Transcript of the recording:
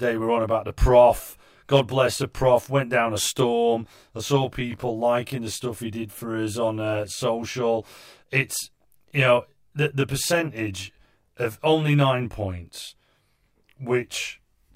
we were on about the prof. God bless the prof. Went down a storm. I saw people liking the stuff he did for us on uh, social. It's you know the the percentage of only nine points, which